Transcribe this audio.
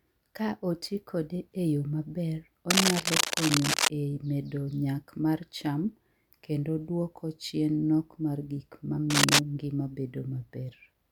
Ka oti kode e yo maber, onyalo konyo e medo nyak mar cham kendo duoko chien nok mar gik mamiyo ngima bedo maber.